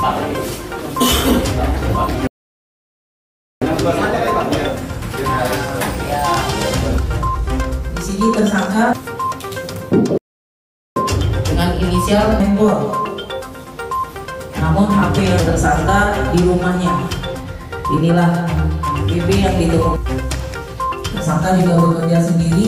Di sini tersangka dengan inisial Embol namun HP yang tersangka di rumahnya. Inilah BP yang ditemukan. Tersangka juga bekerja sendiri